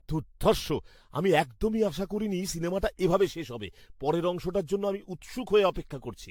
দুর্ধর্ষ! আমি একদমই আশা করিনি সিনেমাটা এভাবে শেষ হবে। পরের অংশটার জন্য আমি উৎসুক হয়ে অপেক্ষা করছি।